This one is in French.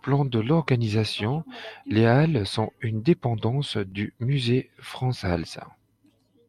plan de l'organisation, les Halles sont une dépendance du musée Frans Hals.